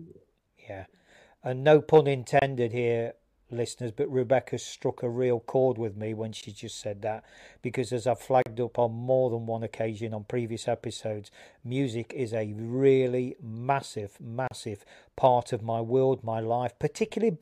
yeah, yeah. and no pun intended here listeners, but Rebecca struck a real chord with me when she just said that because, as I've flagged up on more than one occasion on previous episodes, music is a really massive, massive part of my world, my life, particularly